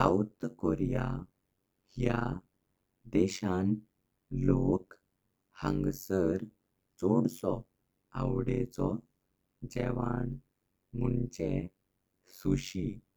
South Korea ह्या देशां लोक हंसर चव्वाळीस आवडेंचो जेवण। मंझे सुषी